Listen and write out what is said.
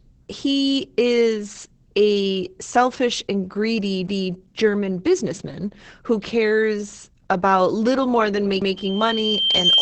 he is a selfish and greedy German businessman who cares about little more than making money and owning and